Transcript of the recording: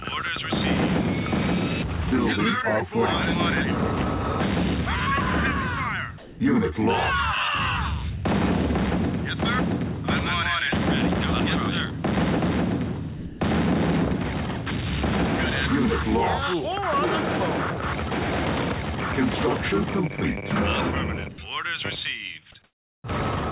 Orders received. Building off fire. Unit lost. Yes, sir. I'm on, it. Ready. Yes, sir. Unit lost. Construction complete. Affirmative. Orders received.